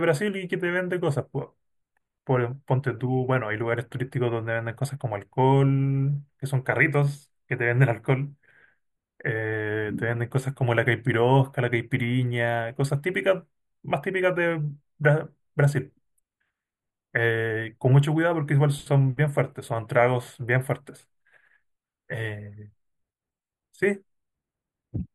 Brasil y que te vende cosas. po- Por, ponte tú, bueno, hay lugares turísticos donde venden cosas como alcohol, que son carritos que te venden alcohol. eh, te venden cosas como la caipirosca, la caipiriña, cosas típicas, más típicas de Bra- Brasil. Eh, con mucho cuidado porque igual son bien fuertes, son tragos bien fuertes. Eh, sí,